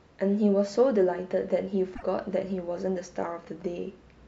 and he was so delighted that he forgot that he wasn't the star of the day